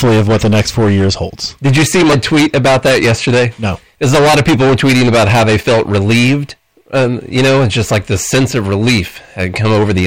of what the next four years holds. Did you see my tweet about that yesterday? No. Is a lot of people were tweeting about how they felt relieved um, you know, it's just like this sense of relief had come over the